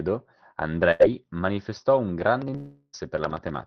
Andrej manifestò un grande interesse per la matematica.